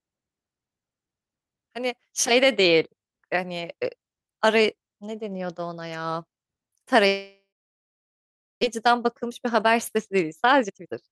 Hani şey de değil. Hani e, aray ne deniyordu ona ya? Tarayıcı Tarayıcıdan bakılmış bir haber sitesi değil. Sadece Twitter.